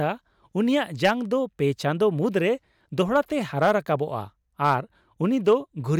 ᱩᱱᱤᱭᱟᱜ ᱡᱟᱝ ᱫᱚ ᱓ ᱪᱟᱸᱫᱚ ᱢᱩᱫᱨᱮ ᱫᱚᱲᱦᱟᱛᱮ ᱦᱟᱨᱟ ᱨᱟᱠᱟᱵᱚᱜᱼᱟ ᱟᱨ ᱩᱱᱤ ᱫᱚ ᱜᱷᱩᱨᱭᱟᱹᱭ